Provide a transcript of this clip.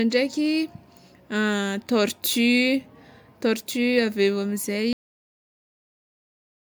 ndraiky tortue, tortue aveo amizay